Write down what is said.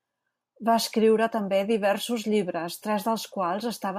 Va escriure també diversos llibres, tres dels quals estaven